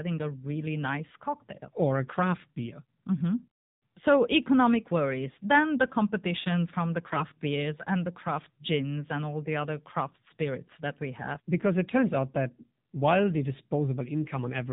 getting a really nice cocktail or a craft beer. Mm-hmm. So, economic worries, then the competition from the craft beers and the craft gins and all the other craft spirits that we have. Because it turns out that while the disposable income on average